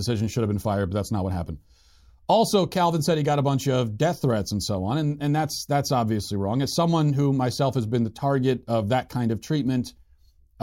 decision should have been fired, but that's not what happened. Also, Calvin said he got a bunch of death threats and so on, and, and that's that's obviously wrong. As someone who myself has been the target of that kind of treatment,